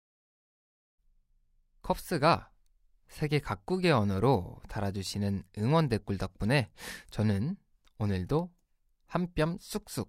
오늘인데요 컵스가 세계 각국의 언어로 달아주시는 응원 댓글 덕분에 저는 오늘도 한 뼘 쑥쑥